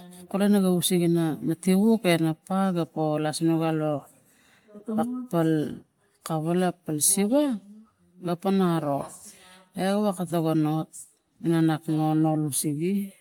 lo kolono usi na na tivuk e aga po lasnaga lo akpal kavala pana siva ga pana aro e wakek kana na nap nonol usege